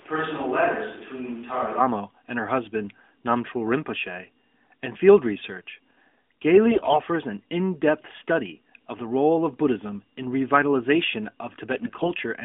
personal letters between Tare Lhamo and her husband Namtrul Rinpoche, and field research, Gayley offers an in depth study of the role of Buddhism in revitalization of Tibetan culture and